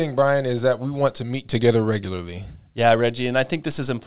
thing, Brian, is that we want to meet together regularly. Yeah, Reggie, and I think this is